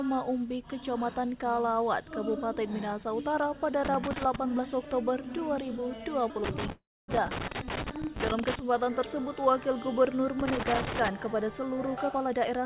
Maumbi, Kecamatan Kalawat, Kabupaten Minahasa Utara pada Rabu 18 Oktober 2023. Dalam kesempatan tersebut, Wakil Gubernur menegaskan kepada seluruh kepala daerah